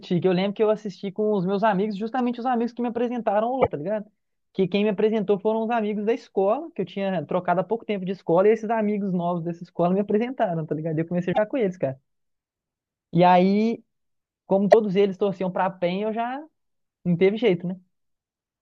chique. Eu lembro que eu assisti com os meus amigos, justamente os amigos que me apresentaram o tá ligado? Que quem me apresentou foram os amigos da escola, que eu tinha trocado há pouco tempo de escola, e esses amigos novos dessa escola me apresentaram, tá ligado? E eu comecei jogar com eles, cara. E aí, como todos eles torciam pra PEN, eu já não teve jeito, né?